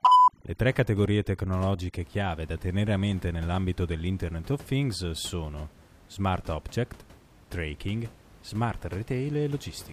Le tre categorie tecnologiche chiave da tenere a mente nell'ambito dell'Internet of Things sono Smart Object, Tracking, Smart Retail e Logistic.